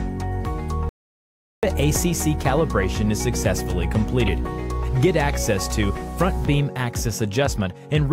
ACC calibration is successfully completed. Get access to front beam axis adjustment and